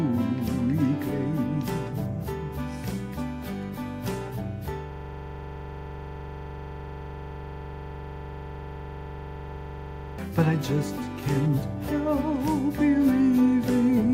but I just can't help believing